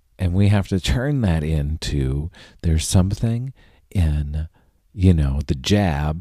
And we have to turn that into there's something in, you know, the jab